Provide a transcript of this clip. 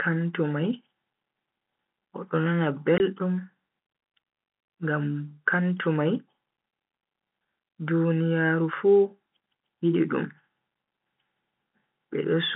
kantu mai odo nana beldum ngam kantu mai duniyaaru fu yidi dum be do